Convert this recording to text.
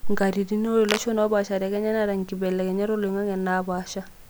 Nkatitin:Ore iloshon opaasha te Kenya neata nkibelekenyat oloing'ang'e naa paasha.